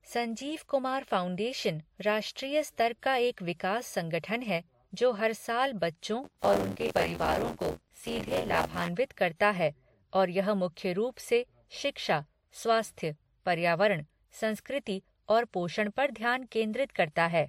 Sanjeev Kumar foundation राष्ट्रीय स्तर का एक विकास संगठन है, जो हर साल बच्चों और उनके परिवारों को सीधे लाभान्वित करता है, और यह मुख्य रूप से शिक्षा, स्वास्थ्य, पर्यावरण, संस्कृति और पोषण पर ध्यान केंद्रित करता है।